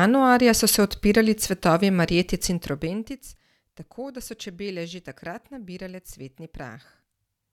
Januarja so se odpirali cvetovi marjetic in trobentic, tako da so čebele že takrat nabirale cvetni prah.